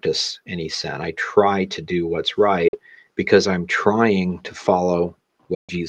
practice any sin. I try to do what's right because I'm trying to follow what Jesus